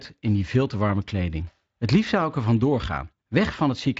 in die veel te warme kleding. Het liefst zou ik er vandoor gaan. Weg van het